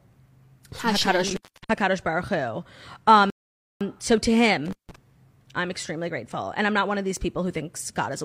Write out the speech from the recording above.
Hakadosh, Baruch Hu. Um, so to him, I'm extremely grateful. And I'm not one of these people who thinks God is a